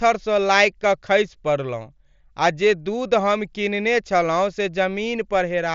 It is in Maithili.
पाथरसँ लागि कऽ खसि पड़लहुँ, आ जे दूध हम कीनने छलहुँ से जमीन पर हेरा